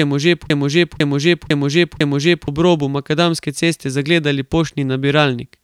možje po ob robu makadamske ceste zagledali poštni nabiralnik.